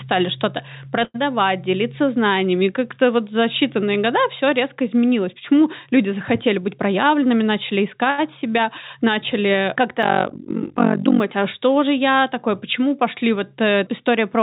стали что-то продавать, делиться знаниями, как-то вот за считанные года все резко изменилось. Почему люди захотели быть проявленными, начали искать себя, начали как-то э, думать, а что же я такое, почему пошли вот э, история про